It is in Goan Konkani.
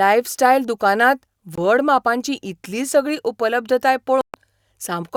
लायफस्टायल दुकानांत व्हड मापांची इतली सगळी उपलब्धताय पळोवन सामको